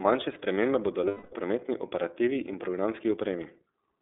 Manjše spremembe bodo prometni operativi in programski opremi.